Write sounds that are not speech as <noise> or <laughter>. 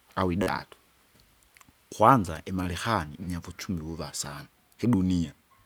au idatu; kwanza imarekani inyavuchumi vuva sana idunia <noise>